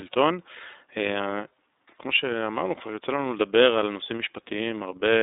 השלטון. אה, כמו שאמרנו, כבר יוצא לנו לדבר על נושאים משפטיים הרבה